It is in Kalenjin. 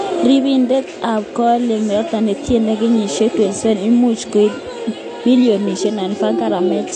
ripindet ab golit noto netindk kenyisiek 27 imuch koit milionisiek �99 garamet.